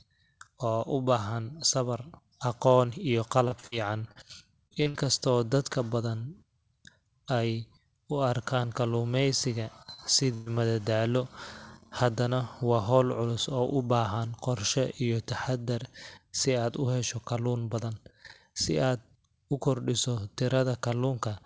oo u baahan sabar, aqoon, iyo qalab fiican. Inkastoo dadka badan ay u arkaan kalluumaysiga sidii madadaalo, haddana waa hawl culus oo u baahan qorshe iyo taxadar si aad u hesho kalluun badan. Si aad u kordhiso tirada kalluunka,